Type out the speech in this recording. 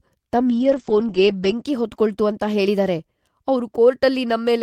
ತಮ್ ಇಯರ್ ಫೋನ್‌ಗೆ ಬೆಂಕಿ ಹೊತ್ಕೊಳ್ತು ಅಂತ ಹೇಳಿದಾರೆ. ಅವ್ರು ಕೋರ್ಟಲ್ಲಿ ನಮ್ಮೇಲೆ